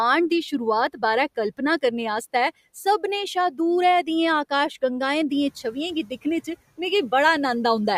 दी शुरुआत बारै कल्पना करने आस्तै सभनें शा दूरै दियें आकाशगंगाएं दियें छवियें गी दिक्खने च मिगी बड़ा नंद औंदा